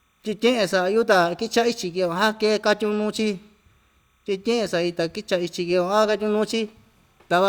Tye'en tye'en sa'a‑yu ta ikicha'i chike van ke katyun nuu‑chi tye'en tye'en sa'i ta kicha'i chike van ja katyun nuu‑chi ta va'a